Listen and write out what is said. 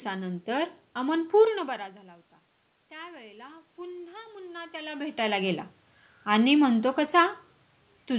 दिवसानंतर अमन पूर्ण बरा झाला होता त्यावेळेला पुन्हा मुन्ना त्याला भेटायला गेला आणि म्हणतो कसा